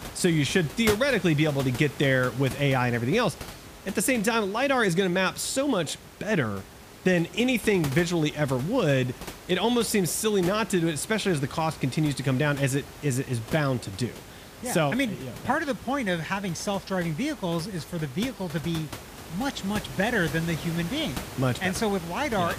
so you should theoretically be able to get there with AI and everything else. At the same time, lidar is going to map so much better than anything visually ever would, it almost seems silly not to do it, especially as the cost continues to come down, as it as it is bound to do. Yeah. So I mean, uh, part yeah. of the point of having self-driving vehicles is for the vehicle to be much much better than the human being. Much. Better. And so with lidar, yeah